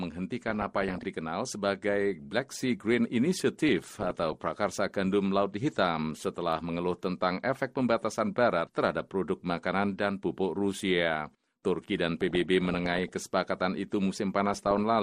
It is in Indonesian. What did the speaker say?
menghentikan apa yang dikenal sebagai Black Sea Green Initiative atau Prakarsa Gandum Laut Hitam setelah mengeluh tentang efek pembatasan barat terhadap produk makanan dan pupuk Rusia. Turki dan PBB menengahi kesepakatan itu musim panas tahun